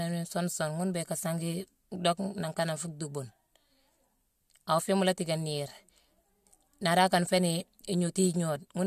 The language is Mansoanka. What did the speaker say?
ni suune-sune ghuna mbhiiké sangii dock nangh kane nfu dhuubune. Awaa féé mu la tické niir. Ndari akane fééni ignotu ignoode, ghuna